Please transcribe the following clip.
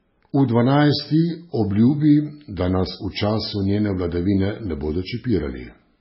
V dvanajsti obljubi, da nas v času njene vladavine ne bodo čipirali.